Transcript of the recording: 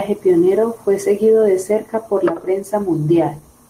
pionero fue seguido de cerca por la prensa mundial.